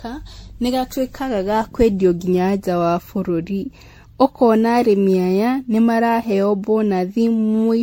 nĩ gatuĩkaga gakwendio nginya nja wa bũrũri. Ũkona arĩmi aya nĩ maraheo bonus mũico-inĩ